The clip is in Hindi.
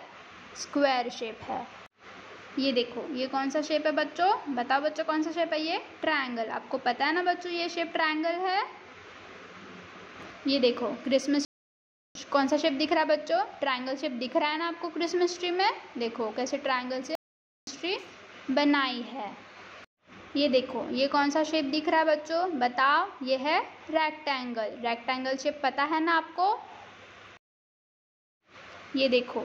स्क्वायर शेप है ये देखो ये कौन सा शेप है बच्चों बताओ बच्चों कौन सा शेप है ये ट्रायंगल आपको पता है ना बच्चों ये शेप ट्रायंगल है ये देखो क्रिसमस कौन सा शेप दिख रहा है बच्चों ट्रायंगल शेप दिख रहा है ना आपको क्रिसमस ट्री में देखो कैसे ट्रायंगल से ट्री बनाई है ये देखो ये कौन सा शेप दिख रहा है बच्चों बताओ ये है रेक्टेंगल रेक्टेंगल शेप पता है ना आपको ये देखो